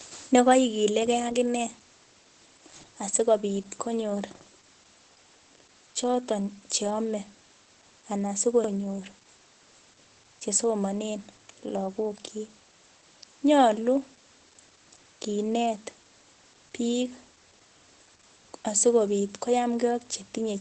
nekoikilekee akine asikopit konyor choton cheome anan sikonyor chesomonen lagokkyik yoche Kinet biik sikopit koyamkee ak chetinye